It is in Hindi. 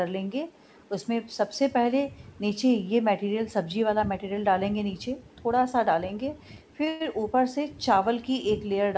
कर लेंगे उसमें सबसे पहले नीचे ये मटेरियल सब्जी वाला मटेरियल डालेंगे नीचे थोड़ा सा डालेंगे फिर ऊपर से चावल की एक लेयर